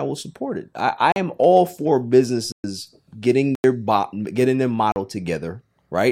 will support it. I, I am all for businesses getting their bot getting their model together, right,